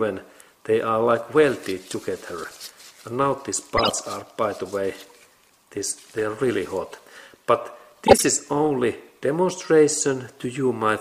they are like welded together and now these parts are by the way this they are really hot but this is only demonstration to you my